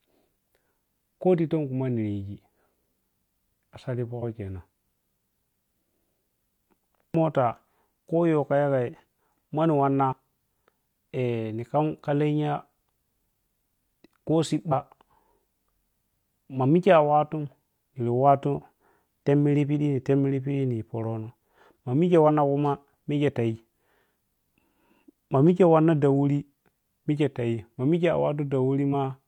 Kho titan ma niyiji asali khokko kenan mota kho kha yoh yagai manni wanna ni khan kha lenya kho siɓɓa ma mikhe a wattun khiri wattun temmiri piɗi, temmiri piɗi nyi pərəno ma mikhe wanna kuma pikhe tayi, ma mikhe wanna da wuri pikhe tayi ma mikhe a wattu da wuri ma